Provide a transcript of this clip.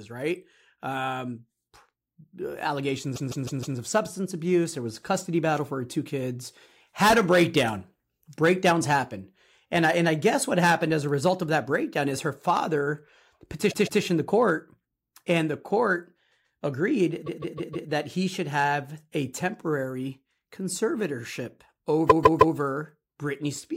right? Um, uh, allegations of substance abuse. There was a custody battle for her two kids had a breakdown. Breakdowns happen. And I, and I guess what happened as a result of that breakdown is her father petitioned the court, and the court agreed that he should have a temporary conservatorship over Britney